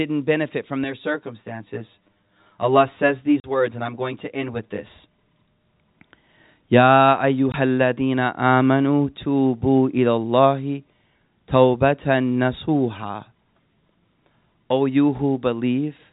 didn't benefit from their circumstances. Allah says these words, and I'm going to end with this. يا أيها الذين آمنوا توبوا إلى الله توبة نصوحا O you who believe,